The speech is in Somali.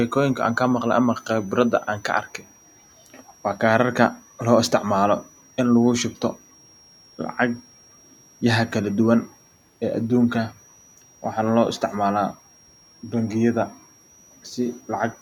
Shekoyinka an kamaqli ama qibrada an kaarkay wa karkarka lo isticmaalo in lugu shubto lacag jiha kala duwan e adunka waxaana lo isticmaala bangiyadda si lacag